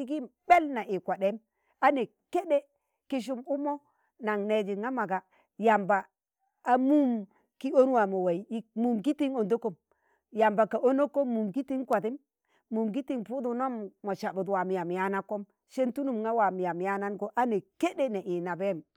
igim ɓẹl na ɗum kwadem a'ne keɗe ki sum ukmo mọ nang neeji nga maga yamba a mum ki onwaa mo waiz ik mum gi tin undokom yamba ka unnoko mum ki tin kwadim mum kitiṇ pudug nam mo sabut waam yam yanakkọm sẹn tulum ṇga waam yam yanangọ a nẹ keɗe na i nabẹim.